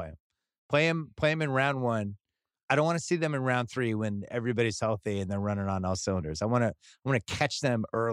them. Play them, play them in round one. I don't want to see them in round three when everybody's healthy and they're running on all cylinders. I want to I want to catch them